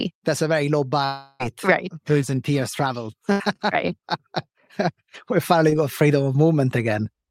That's a very low bar beat. Right. Who's and peers travel. right. we finally got freedom of movement again.